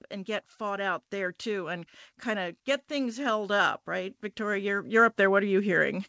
and get fought out there, too. And kind of get things held up, right? Victoria, you're you're up there. What are you hearing? To be